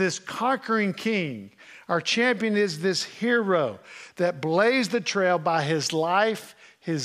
this conquering king. Our champion is this hero that blazed the trail by his life, his